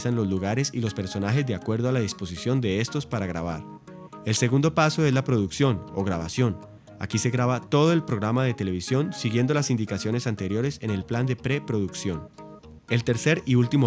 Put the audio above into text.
los lugares y los personajes de acuerdo a la disposición de estos para grabar. El segundo paso es la producción o grabación. Aquí se graba todo el programa de televisión siguiendo las indicaciones anteriores en el plan de preproducción. El tercer y último